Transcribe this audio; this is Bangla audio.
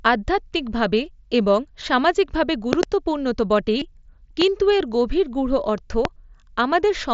আধ্যাত্মিকভাবে এবং সামাজিকভাবে গুরুত্বপূর্ণ তো বটেই, কিন্তু এর গভীর গূঢ় অর্থ আমাদের